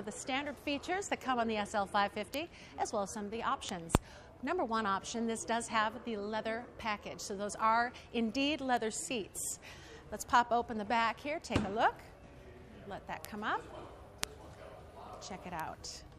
of the standard features that come on the SL 550, as well as some of the options. Number one option, this does have the leather package. So those are indeed leather seats. Let's pop open the back here, take a look. Let that come up. Check it out.